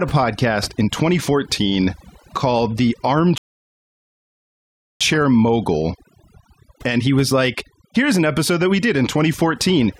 a podcast in 2014 called The Armchair Mogul. And he was like, here's an episode that we did in 2014.